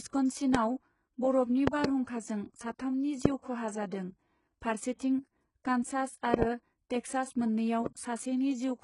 विस्कन्सिनआव, बरफनि बारहुंखाजों साथामनि जिउ खहा जादों, फारसेथिं कान्सास आरो टेक्सास मोन्नैयाव सासेनि जिउ